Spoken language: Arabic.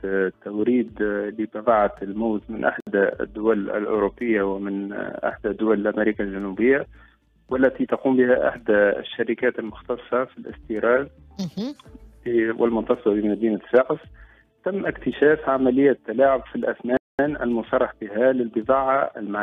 توريد لبضاعة الموز من إحدى الدول الأوروبية ومن إحدى دول أمريكا الجنوبية والتي تقوم بها إحدى الشركات المختصة في الاستيراد والمنتصبة بمدينة ساقس تم اكتشاف عملية تلاعب في الأثمان المصرح بها للبضاعة